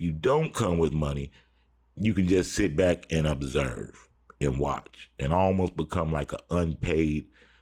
you don't come with money, you can just sit back and observe and watch and almost become like an unpaid